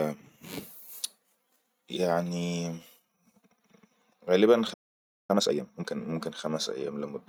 يعني غالبن خمس ايام ممكن خمس أيام لمدة